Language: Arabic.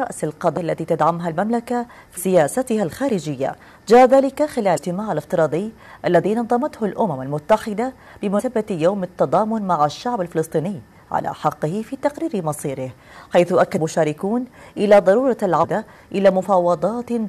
رأس القضايا التي تدعمها المملكة في سياستها الخارجية جاء ذلك خلال اجتماع الافتراضي الذي نظمته الأمم المتحدة بمناسبة يوم التضامن مع الشعب الفلسطيني على حقه في تقرير مصيره حيث أكد المشاركون إلى ضرورة العودة إلى مفاوضات